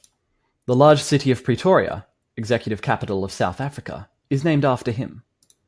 The large city of Pretoria, executive capital of South Africa, is named after him.